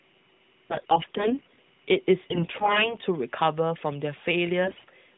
but often it is in trying to recover from their failures